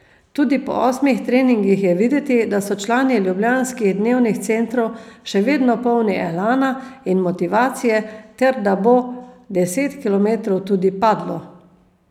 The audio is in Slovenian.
Tudi po osmih treningih je videti, da so člani ljubljanskih dnevnih centrov še vedno polni elana in motivacije ter da bo deset kilometrov tudi padlo.